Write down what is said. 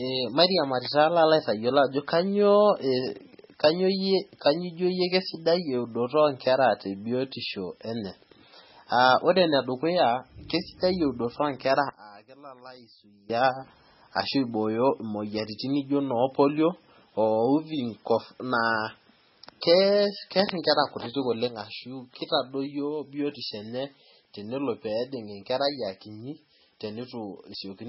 Ee mairemari palo aitayiolo ajo kanyio ijo kesidai eudoto nkera tebiotisho enye aa ore enedukuya na kesida eudoto onkera amu kelo aisuia moyiaritin naijo polio naakeer nkera kutitik ashu kitadoyio biotisho enye aa akiti